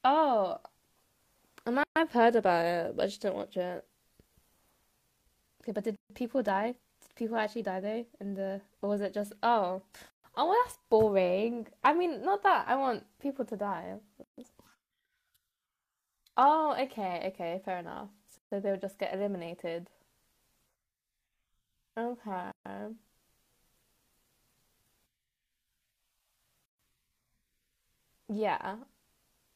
Oh, I might have heard about it, but I just didn't watch it. Okay, but did people die? Did people actually die though? In the or was it just oh, oh well, that's boring. I mean, not that I want people to die. Oh, okay, okay, fair enough. So they would just get eliminated. Okay. Yeah.